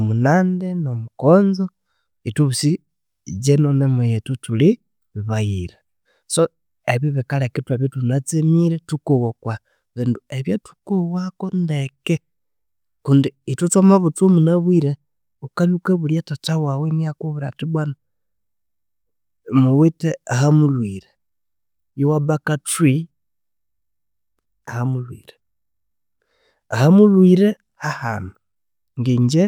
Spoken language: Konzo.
Omunandi nomukonzo ithwebosi e general name yethu thuli bayira. So ebyu bikaleka ithwabya ithunatsemire thukowa kwa bindu ebyathukowaku ndeke kundi ithwe thwamabuthwa munabirye, wukabya wukabulya thatha wawu inakubwira athi bwanu, muwithe ahamulhwire. Your back tree ahamulhwire. Ahamulhwire hahanu, ngingye